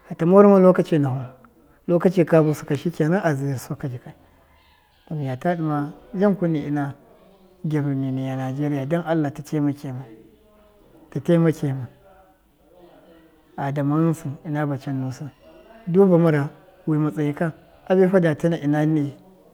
fata morama lokaci nafu lokaci kabusɨ ka shikenan lokacika a zɨrɨ suka ji kai, to miya ta jan kummai ɨna gyaruni niya nigeria dan allah ta temakema, a dama ghɨnsɨ ina ba can nusɨ du ba mara wɨ matsayi ka abefa da tɨna ɨna ni